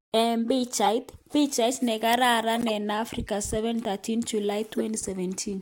Eng Picbait: Pichat nrkararan eng Afrika 7-13 Julai 2017